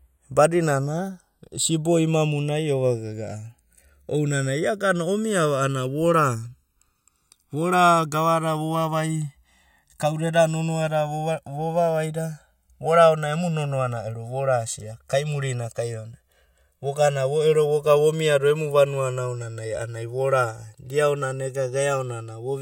Badinana sibo imamunai ova gaga'ava ounanai ia agana omiava a'ana vora. Vora gavada vovavai, kauda eda nonoada vovavaida, voraona emu nonoa na ero vorasia. Kaimurina kaivananai voga vo'ero voga vomiado emu vanuana aonanai a'anai vora diaonanai ega gaeonanai.